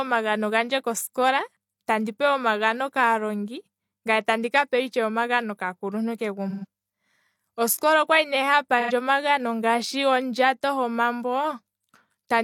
omagano gandje kosikola, tandi pewa omagano kaalongi, ngaye tandi ka pewa itshewe omagano kaakuluntu kegumbo, osikola okwali ne hapandje omagano ngaashi ondjato homambo, tandi